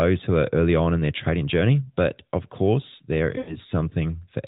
those who are early on in their trading journey, but of course, there is something for